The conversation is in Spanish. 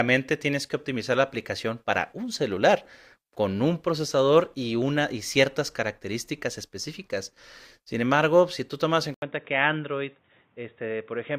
únicamente tienes que optimizar la aplicación para un celular con un procesador y una y ciertas características específicas. Sin embargo, si tú tomas en cuenta que Android, este, por ejemplo,